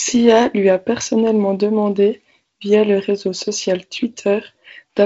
Sia lui a personnellement demandé, via le réseau social Twitter,